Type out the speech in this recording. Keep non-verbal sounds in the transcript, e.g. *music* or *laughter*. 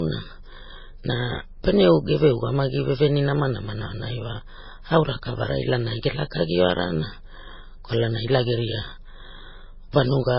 na pene o geve ugamagi veveni namanamana aonai wa au rakaiara ilana ai ge laka agi oa rana kwalana ila geria *noise* vanuga